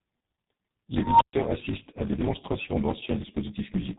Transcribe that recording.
Les visiteurs assistent à des démonstrations d'anciens dispositifs musicaux